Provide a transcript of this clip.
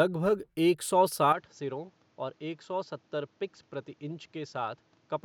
लगभग एक सौ साठ सिरों और एक सौ सत्तर पिक्स प्रति इंच के साथ